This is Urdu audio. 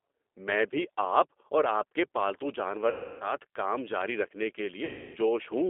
میں بھی آپ اور آپ کے پالتو جانور ساتھ کام جاری رکھنے کے لیے پرجوش ہوں۔